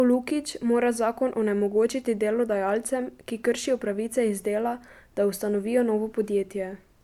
Lukič, mora zakon onemogočiti delodajalcem, ki kršijo pravice iz dela, da ustanovijo novo podjetje.